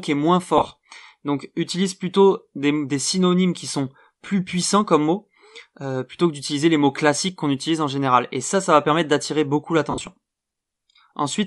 qui est moins fort. Donc utilise plutôt des, synonymes qui sont plus puissants comme mots, euh, plutôt que d'utiliser les mots classiques qu'on utilise en général. Et ça, ça va permettre d'attirer beaucoup l'attention. Ensuite,